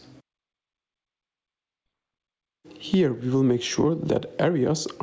Here we will make sure that areas